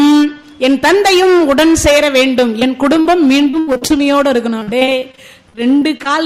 என் தந்தையும் உடன் சேர வேண்டும் என் குடும்பம் மீண்டும் ஒற்றுமையோடு இருக்கணும் டே ரெண்டு